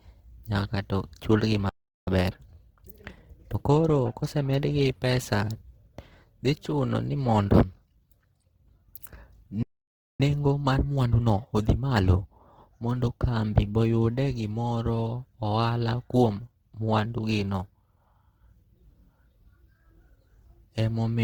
nyakato ochulgi maber, to koro ka osemedgi pesa dhichuno ni mondo nengo' mar mwanduno othi malo mondo kambi bo oyudie gimoro ohala kuom mwandugino emomiyo